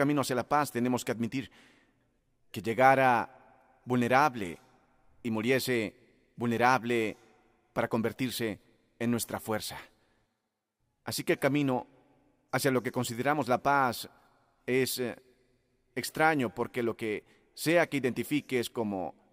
camino hacia la paz, tenemos que admitir, que llegara vulnerable y muriese vulnerable para convertirse en nuestra fuerza. Así que el camino hacia lo que consideramos la paz es eh, extraño porque lo que sea que identifiques como